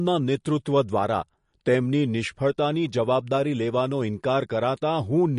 નેતૃત્વ દ્વારા તેમની નિષ્ફળતાની જવાબદારી લેવાનો ઈન્કાર કરાતાં હું